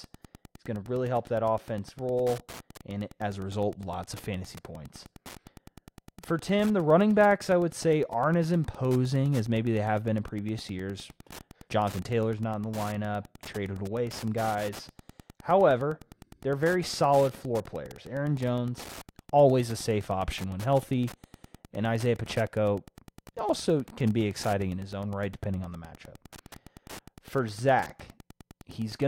He's going to really help that offense roll. And as a result, lots of fantasy points. For Tim, the running backs, I would say, aren't as imposing as maybe they have been in previous years. Jonathan Taylor's not in the lineup, traded away some guys. However, they're very solid floor players. Aaron Jones, always a safe option when healthy. And Isaiah Pacheco also can be exciting in his own right, depending on the matchup. For Zach, he's going